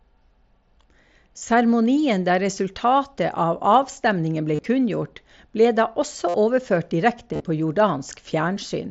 Seremonien der resultatet av avstemningen ble kunngjort, ble da også overført direkte på jordansk fjernsyn.